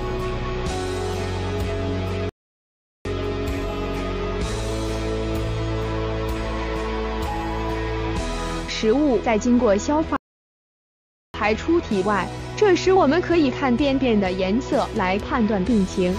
食物在经过消化排出体外。这时，我们可以看便便的颜色来判断病情。